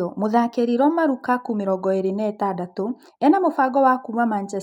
Mũtharĩkĩri Roma Rukaku, mĩrongoĩrĩ na ĩtandatũ, ena-mũbango wa kuuma Macheta